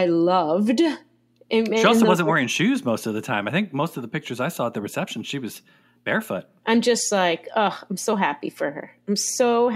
loved. And, she also wasn't wearing shoes most of the time. I think most of the pictures I saw at the reception, she was barefoot. I'm just like, oh, I'm so happy for her. I'm so